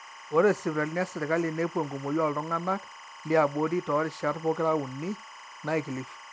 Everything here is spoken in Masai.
ore sipitalini esirkali nepuo enkumoi ooltung'anak liabori toorishat pokira uni